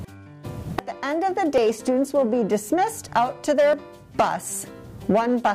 At the end of the day, students will be dismissed out to their bus, one bus